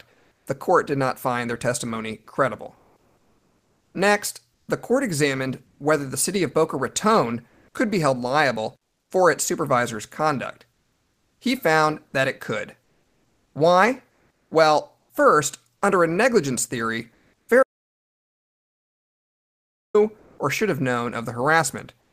the court did not find their testimony credible. Next, the court examined whether the city of Boca Raton could be held liable for its supervisor's conduct. He found that it could. Why? Well, first, under a negligence theory, Faragher knew or should have known of the harassment –